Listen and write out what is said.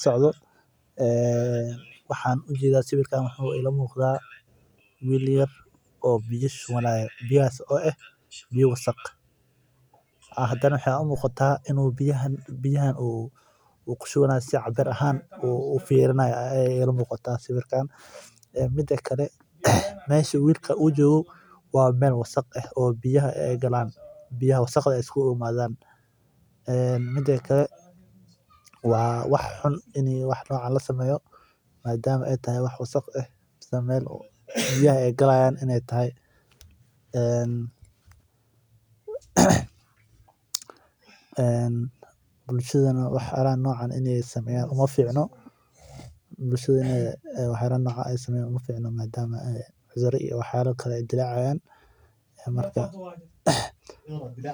kasocdo waxan arki haya wil yar oo biya shubanaya mida kale mesha wilka u jogo waa mwel biyaha iskugu imadhan bulshadana waxyalahan in ee sameyan uma ficno